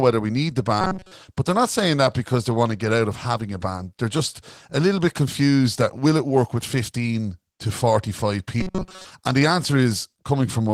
whether we need the band, but they're not saying that because they want to get out of having a band. They're just a little bit confused that will it work with 15 to 45 people? And the answer is coming from